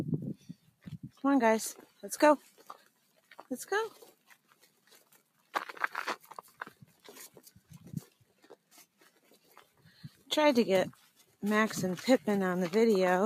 Come on, guys. Let's go. Let's go. tried to get Max and Pippin on the video